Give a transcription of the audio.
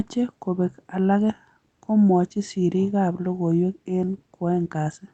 kobek alage", komwachi sirik ab logoywek eng kwaeng kasi